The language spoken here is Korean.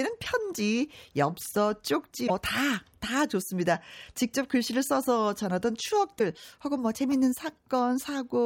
편지, 엽서, 쪽지 뭐 다 다 좋습니다. 직접 글씨를 써서 전하던 추억들 혹은 뭐 재밌는 사건, 사고,